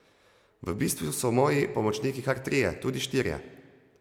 V bistvu so moji pomočniki kar trije, tudi štirje.